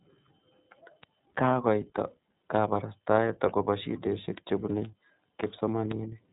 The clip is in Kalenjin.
kakoityo kaparastaet akopa shidesiek chepunei kipsomaninik